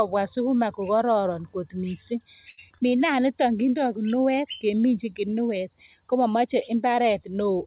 sukuma ko kororon kot missing. Minaanitokkindo ginuet, keminyin ginuet, komomoche imbaret newo